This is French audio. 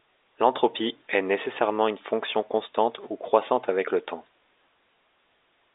l'entropie est nécessairement une fonction constante ou croissante avec le temps